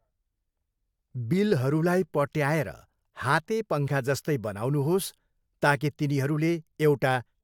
बिलहरूलाई पट्याएर हाते पङ्खाजस्तै बनाउनुहोस् ताकि तिनीहरूले एउटा